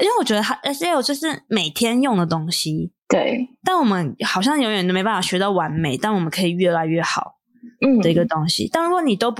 为我觉得它，S L 就是每天用的东西。对，但我们好像永远都没办法学到完美，但我们可以越来越好。嗯，的一个东西。但如果你都不